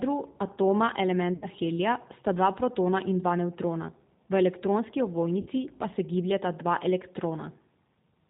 atoma elementa helija sta dva protona in dva nevtrona, v elektronski ovojnici pa se gibljeta dva elektrona.